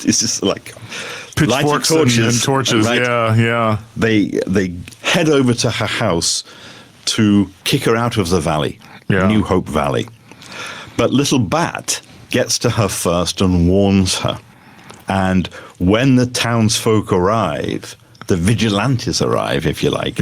is like pitchforks torches, and, and torches. Right? Yeah, yeah. They they head over to her house to kick her out of the valley, yeah. New Hope Valley. But little Bat gets to her first and warns her. And when the townsfolk arrive, the vigilantes arrive, if you like.